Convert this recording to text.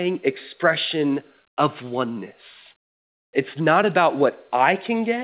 expression of oneness. It's not about what I can get,